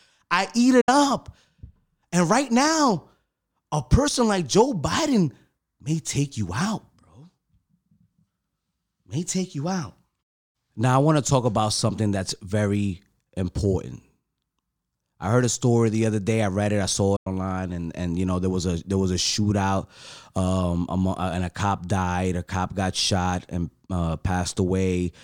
I eat it up. And right now, a person like Joe Biden may take you out, bro. May take you out. Now, I want to talk about something that's very important I heard a story the other day. I read it. I saw online, and and you know there was a there was a shootout, um, among, uh, and a cop died. A cop got shot and uh, passed away